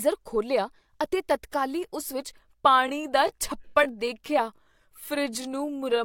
ਖੋਲ੍ਹਿਆ ਅਤੇ ਤਤਕਾਲੀ ਉਸ ਵਿੱਚ ਪਾਣੀ ਦਾ ਛੱਪੜ ਦੇਖਿਆ। ਫਰਿੱਜ ਨੂੰ